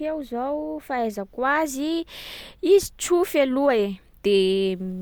feo zao, fahaizako azy: izy tsofy aloha e. De